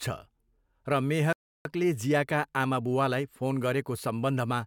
र मेहकले जियाका आमाबुवालाई फोन गरेको सम्बन्धमा